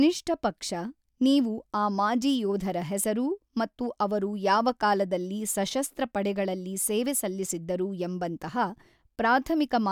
ಕನಿಷ್ಠಪಕ್ಷ, ನೀವು ಆ ಮಾಜಿ ಯೋಧರ ಹೆಸರು ಮತ್ತು ಅವರು ಯಾವ ಕಾಲದಲ್ಲಿ ಸಶಸ್ತ್ರ ಪಡೆಗಳಲ್ಲಿ ಸೇವೆ ಸಲ್ಲಿಸಿದ್ದರು ಎಂಬಂತಹ ಪ್ರಾಥಮಿಕ